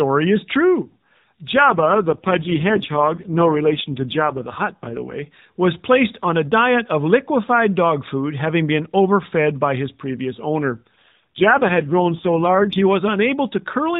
story is true. Jabba, the pudgy hedgehog, no relation to Jabba the Hutt, by the way, was placed on a diet of liquefied dog food, having been overfed by his previous owner. Jabba had grown so large he was unable to curl